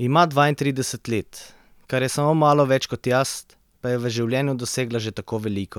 Ima dvaintrideset let, kar je samo malo več kot jaz, pa je v življenju dosegla že tako veliko.